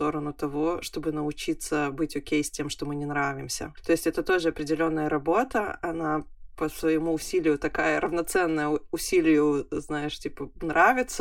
сторону того, чтобы научиться быть окей okay с тем, что мы не нравимся? То есть это тоже определенная работа, она по своему усилию такая равноценная усилию, знаешь, типа нравится,